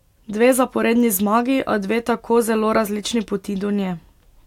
Dve zaporedni zmagi, a dve tako zelo različni poti do nje.